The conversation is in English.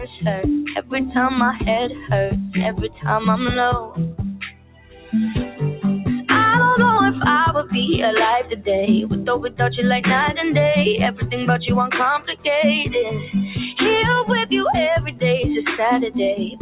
Dancer Every time my head hurts, every time I'm low Cause I don't know if I would be alive today With or without you like night and day Everything about you uncomplicated Here with you every day is a Saturday But every